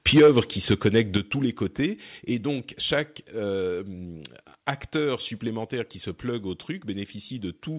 pieuvre qui se connecte de tous les côtés et donc chaque acteur supplémentaire qui se plug au truc bénéficie de tout